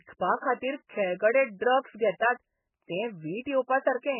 जिखपा खातीर खेळगडे ड्रग्स घेतात तें वीट येवपासारकें